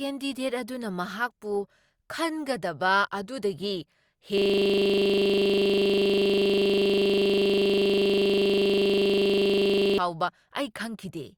Candidate ꯑꯗꯨꯅ ꯃꯍꯥꯛꯄꯨ ꯈꯟꯒꯗꯕ ꯑꯗꯨꯗꯒꯤ ꯐꯥꯎꯕ ꯑꯩ ꯈꯪꯈꯤꯗꯦ ꯫